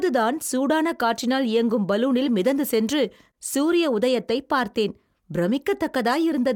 இப்போதுதான் சூடான காற்றினால் இயங்கும் பலூனில் மிதந்து சென்று சூரிய உதயத்தைப் பார்த்தேன். பிரமிக்கத்தக்கதாயிருந்தது.